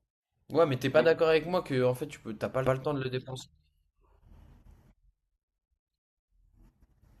Ouais, mais t'es pas d'accord avec moi que en fait tu peux, t'as pas le temps de le dépenser.